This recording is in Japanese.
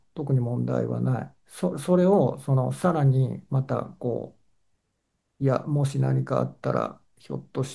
特に問題はない。そ、それをそのさらにまたこう、いや、もし何かあったら、ひょっとし